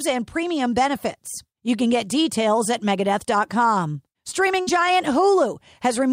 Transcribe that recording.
and premium benefits. You can get details at megadeth.com. Streaming giant Hulu has